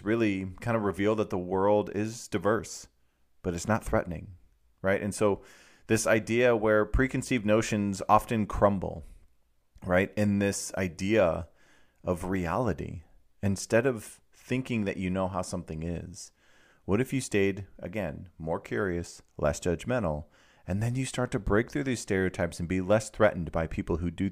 really kind of reveal that the world is diverse but it's not threatening right and so this idea where preconceived notions often crumble right in this idea of reality instead of thinking that you know how something is what if you stayed, again, more curious, less judgmental, and then you start to break through these stereotypes and be less threatened by people who do